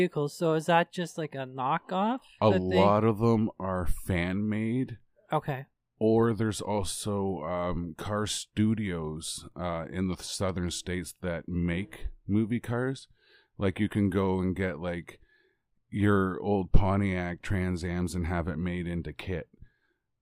vehicles. So is that just like a knockoff? A they- lot of them are fan made, Okay. or there's also um, car studios uh, in the southern states that make movie cars. Like you can go and get like your old Pontiac Trans Am's and have it made into kit.